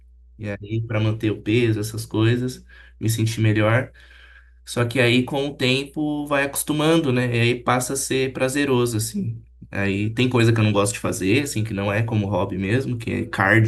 E aí, pra manter o peso, essas coisas, me sentir melhor. Só que aí, com o tempo, vai acostumando, né? E aí passa a ser prazeroso, assim. Aí tem coisa que eu não gosto de fazer, assim, que não é como hobby mesmo, que é cardio,